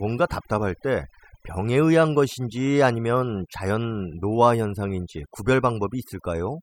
뭔가 답답할 때 병에 의한 것인지 아니면 자연 노화 현상인지 구별 방법이 있을까요?